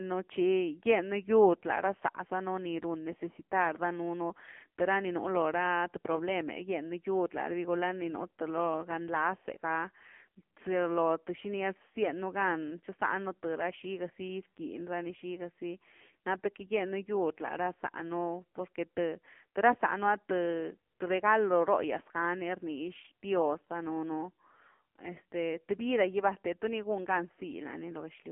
nú, tchi giennu giud la rá záh zanu ni run necesitar danuunu, th ra ni nú lo th problem’e gyen nú giud lara ví, gula ni nú lo th gan laz’e ga, zalo th ziny’a ziennu gan chozan nú th ra xigazy gickin rani, xigazy, nap nú que gien nú yud la rá záh nú, porque th, th ra záh nú’a th regalo róh’gyas ga ni rnix dios danuunu, este th vida’ gy va the tu ni gun gan zíh la ni lo gëxlyw